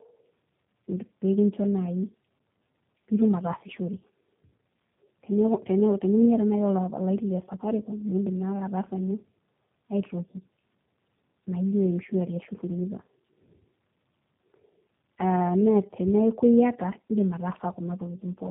.pee kincho naaji pee itum ataasishore. tenimiaata naaji olaini le safaricom miidim ataasa aitoki naijo mshwari ashu fuliza.aa naa teneeku iyata idim ataasa Kuna tokitin